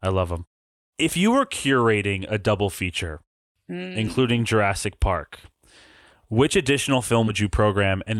i love them if you were curating a double feature mm. including jurassic park which additional film would you program and